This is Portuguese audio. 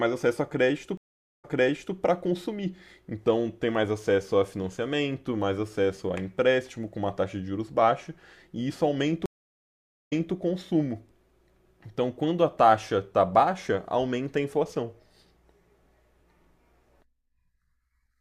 mais acesso a crédito para consumir. Então, tem mais acesso a financiamento, mais acesso a empréstimo com uma taxa de juros baixa, e isso aumenta o consumo. Então, quando a taxa tá baixa, aumenta a inflação.